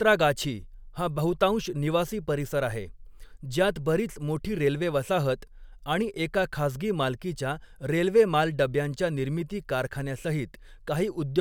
संत्रागाछी हा बहुतांश निवासी परिसर आहे, ज्यात बरीच मोठी रेल्वे वसाहत आणि एका खाजगी मालकीच्या रेल्वे माल डब्यांच्या निर्मिती कारखान्यासहित काही